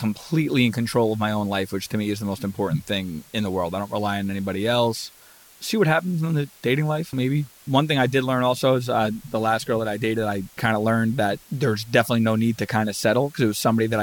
completely in control of my own life, which to me is the most important thing in the world. I don't rely on anybody else. See what happens in the dating life, maybe. One thing I did learn also is uh, the last girl that I dated, I kind of learned that there's definitely no need to kind of settle because it was somebody that